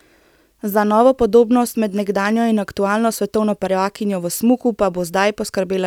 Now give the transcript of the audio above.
Za novo podobnost med nekdanjo in aktualno svetovno prvakinjo v smuku pa bo zdaj poskrbela